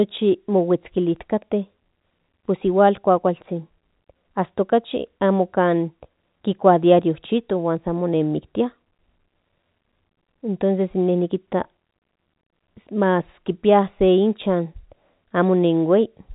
nochi mohuinkiliskate pues igual kuakualzhin hasta okachi amo kan diario chito huan san mimiktia tonces in ne nikijta mas kinpia se ichan amo nen huei